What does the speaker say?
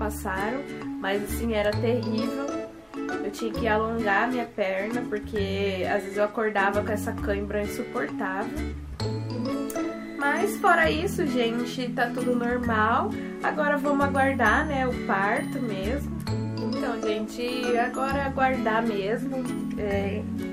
passaram, mas assim, era terrível. Eu tinha que alongar minha perna, porque às vezes eu acordava com essa câimbra insuportável. Mas fora isso, gente, tá tudo normal. Agora vamos aguardar, né, o parto mesmo. Então, gente, agora aguardar mesmo. É,